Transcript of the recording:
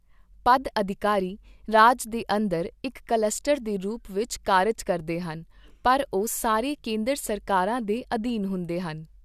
ਪਦਅਧਿਕਾਰੀ ਰਾਜ ਦੇ ਅੰਦਰ ਇੱਕ ਕਲੱਸਟਰ ਦੇ ਰੂਪ ਵਿੱਚ ਕਾਰਜ ਕਰਦੇ ਹਨ ਪਰ ਉਹ ਸਾਰੇ ਕੇਂਦਰ ਸਰਕਾਰ ਦੇ ਅਧੀਨ ਹੁੰਦੇ ਹਨ।